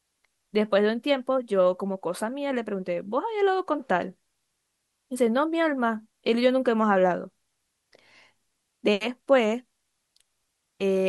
Después de un tiempo, yo como cosa mía le pregunté, ¿vos habías hablado con tal? Y dice, no, mi alma, él y yo nunca hemos hablado. Después, eh,